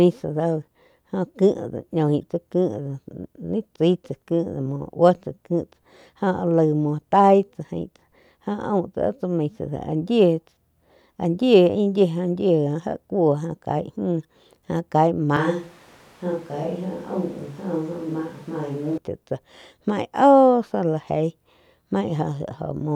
misa dóh jóh kíh dó ñoin tsá kih ni chaí tsá kih muo búo tsá kih jó áh laig muo taí tsá ain aúm tsá áh tsá misa áh yiu y yiu jóh yíu kó áh cóu jo caig mü caig máh jó caig óh aum joh maih múh chá tsá main óh záh la eig maih-oh-oh muo